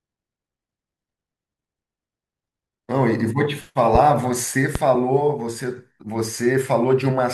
Não, e e vou te falar, você falou, você, você falou de uma